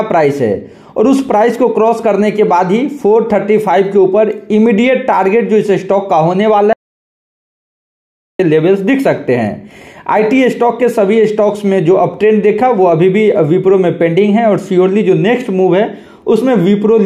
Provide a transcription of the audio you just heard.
price है और उस प्राइस को क्रॉस करने के बाद ही 435 के ऊपर इमीडिएट टारगेट जो इस स्टॉक का होने वाला के लेवल्स दिख सकते हैं आईटी स्टॉक के सभी स्टॉक्स में जो अप ट्रेंड देखा वो अभी भी विप्रो में पेंडिंग है और श्योरली जो नेक्स्ट मूव है उसमें विप्रो